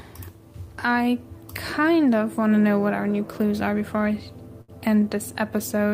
I kind of want to know what our new clues are before I end this episode.